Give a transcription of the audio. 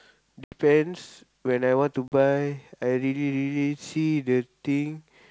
depends when I want to buy I really really see the thing